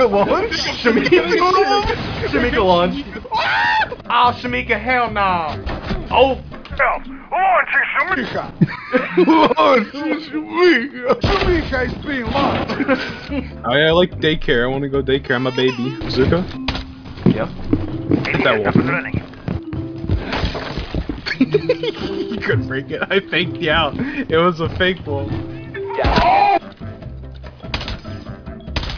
launch? Shamika Shamika launch. Ah! Oh, Shamika, hell nah. Oh. Help. Launching Shamika. launching Shamika. Shamika is being launched. I, I like daycare. I want to go daycare. I'm a baby. Zuka? Yep. Hit that wolf he couldn't break it. I faked you out. It was a fake wall.